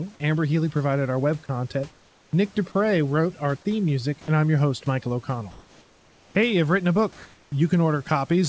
Amber Healy provided our web content. Nick Dupre wrote our theme music, and I'm your host, Michael O'Connell. Hey, I've written a book. You can order copies